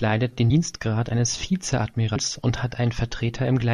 bekleidet den Dienstgrad eines Vizeadmirals und hat einen Vertreter im